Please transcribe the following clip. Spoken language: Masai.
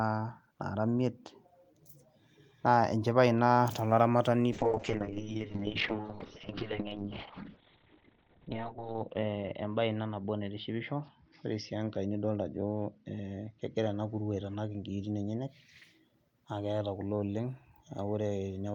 naara imiet. naa enchipai ina, tolaramatani akeyie pookin teneisho enkiteng enye. niaku ebae ina naitshipisho, ore sii enkae nidoolta ajo kegira ena kurue aitanak inkiitin enyenyek, naa keeta kule oleng'.neeku ore naa